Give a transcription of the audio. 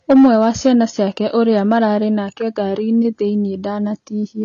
Ũmwe wa ciana cĩake ũria maraarĩ nake ngari thĩĩnĩ, ndanatĩhĩo